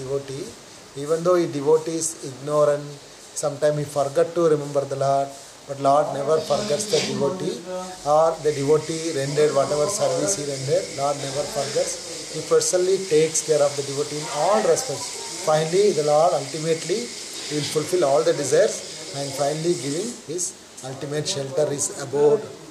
devotee, even though the devotee is ignorant, Sometimes we forget to remember the Lord, but Lord never forgets the devotee or the devotee rendered whatever service he rendered, Lord never forgets. He personally takes care of the devotee in all respects. Finally, the Lord ultimately will fulfill all the desires and finally giving his ultimate shelter, is abode,